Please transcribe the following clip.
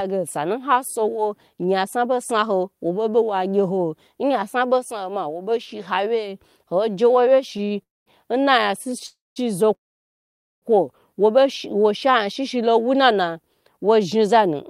bayi sanu ha suwo yasan bo saho wobe be wagye ho n yasa saho ma wo bo shi ho wye ho je wo wye she n na ya shi shi zokwo woshi yashi shilo wunana wo zhi za nu